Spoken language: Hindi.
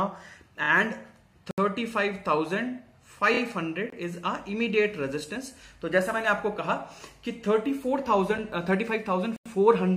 and 35,000 500 is a immediate resistance तो जैसा मैंने आपको कहा कि 34,000 35,400